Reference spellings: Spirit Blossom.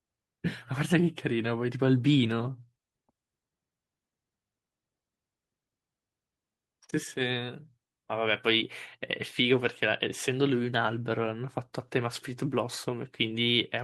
Ma guarda che carino, poi tipo albino. Sì, sì. Ma vabbè, poi è figo perché eh, essendo lui un albero l'hanno fatto a tema Split Blossom, e quindi è